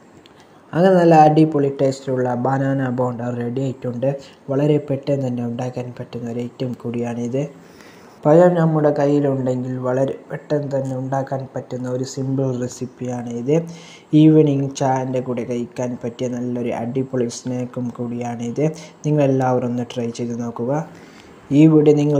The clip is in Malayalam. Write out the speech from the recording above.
അങ്ങനെ നല്ല അടിപൊളി ടേസ്റ്റുള്ള ബനാന ബോണ്ട റെഡി ആയിട്ടുണ്ട് വളരെ പെട്ടെന്ന് തന്നെ ഉണ്ടാക്കാൻ പറ്റുന്ന ഒരു ഐറ്റം കൂടിയാണിത് പഴം നമ്മുടെ കയ്യിലുണ്ടെങ്കിൽ വളരെ പെട്ടെന്ന് തന്നെ ഉണ്ടാക്കാൻ പറ്റുന്ന ഒരു സിമ്പിൾ റെസിപ്പിയാണ് ഇത് ഈവനിങ് ചായൻ്റെ കൂടെ കഴിക്കാൻ പറ്റിയ നല്ലൊരു അടിപൊളി സ്നാക്കും കൂടിയാണ് ഇത് നിങ്ങളെല്ലാവരും ഒന്ന് ട്രൈ ചെയ്ത് നോക്കുക ഈ വീഡിയോ നിങ്ങൾക്ക്